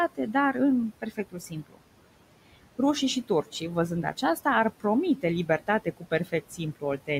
dar în perfectul simplu. Rușii și turcii, văzând aceasta, ar promite libertate cu perfect simplu